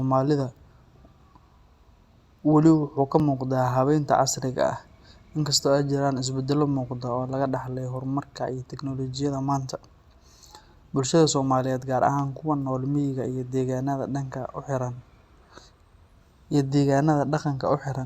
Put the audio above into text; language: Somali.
Soomaalida weli wuu ka muuqdaa habeynta casriga ah, inkastoo ay jiraan isbeddello muuqda oo laga dhaxlay horumarka iyo tiknoolojiyadda maanta. Bulshada Soomaaliyeed, gaar ahaan kuwa ku nool miyiga iyo deegaannada dhaqanka u xiran,